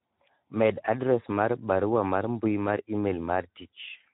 med adres mar barua mar mbui mar email mar tich